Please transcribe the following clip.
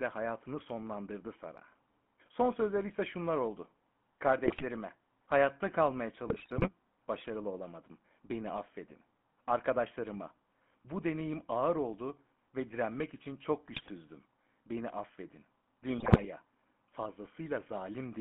hayatını sonlandırdı Sara. Son sözleri ise şunlar oldu. Kardeşlerime, hayatta kalmaya çalıştım, başarılı olamadım. Beni affedin arkadaşlarıma. Bu deneyim ağır oldu ve direnmek için çok güçsüzdüm. Beni affedin. Dünyaya. Fazlasıyla zalimdin